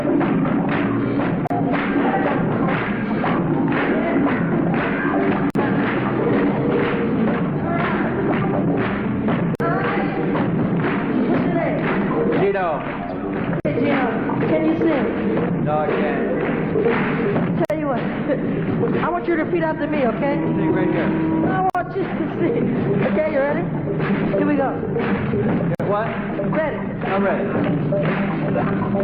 No, I can't. Tell you what, I want you to repeat after me, okay? Sing right here. I want you to sing. Okay, you ready? Here we go. Get what? Ready. I'm ready.